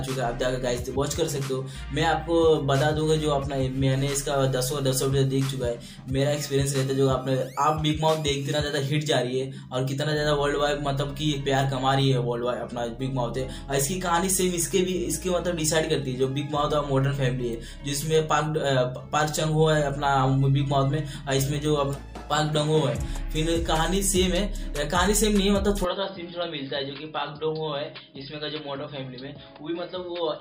चुका है आप जाकर गाइस वॉच कर सकते हो मैं आपको बता दूंगा जो अपना मैंने इसका दसों दसों बजे देख चुका है मेरा एक्सपीरियंस रहता है जो आपने आप बिग माउथ देख कितना ज़्यादा हिट जा रही है और कितना ज़्यादा वर्ल्ड वाइड मतलब कि प्यार कमा रही है वर्ल्ड वाइड अपना बिग माउथ है और इसकी कहानी सेम इस इसके भी इसके मतलब डिसाइड करती है जो बिग माउथ और मॉडर्न फैमिली है जिसमें पार्क पार्क चंग हो है अपना बिग माउथ में और इसमें जो पार्क डोंगो है फिर कहानी सेम है कहानी सेम नहीं है मतलब थोड़ा थोड़ा सीन थोड़ा मिलता है जो कि पार्क डोंगो है इसमें का जो मॉडर्न फैमिली में वो भी मतलब वो